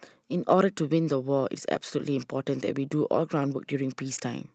in order to win the war it's absolutely important that we do all the groundwork during peacetime